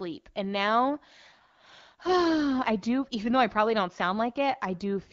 And now I do, even though I probably don't sound like it, I do